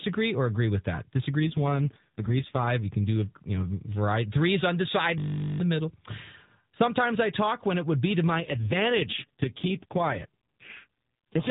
disagree or agree with that? Disagrees one, agrees five. You can do, you know, variety. Three is undecided the middle. Sometimes I talk when it would be to my advantage to keep quiet. It